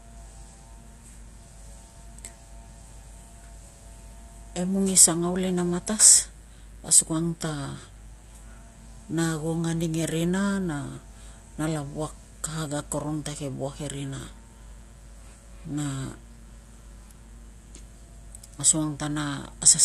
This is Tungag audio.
emung i sangauli na matas asukang ta na ago nganing e rina na nala wuak kakag akorong ta ke wuak e rina. Na asukang ta naka